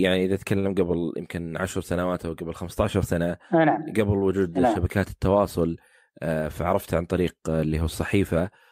يعني اذا تكلم قبل يمكن عشر سنوات او قبل 15 سنه نعم. قبل وجود نعم. شبكات التواصل آه، فعرفت عن طريق آه، اللي هو الصحيفه